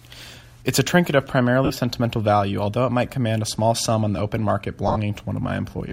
It's a trinket of primarily sentimental value, although it might command a small sum on the open market, belonging to one of my employers.